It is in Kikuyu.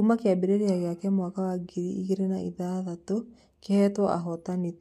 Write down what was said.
Kuuma kĩambĩrĩria gĩake mwaka wa ngiri igĩrĩ na ithathato, kĩhetwo ahotani ana